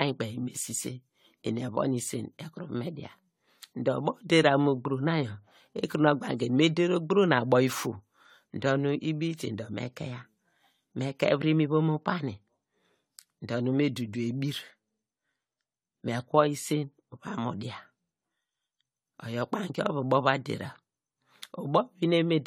kpei me sise eni ekuru evon isen ekuru evon me dia, dor ubo der ram ogburo na yor ekure nu ogbagne eni me dor ogburu abo ifo dor nu ebiite dor me keya, me kevre mu ivom pani dor nu me dudu ebir, me kwo isen uva mu dia, oyor ukpangi ovu ubo va der ra, ubo vi vi nu eva me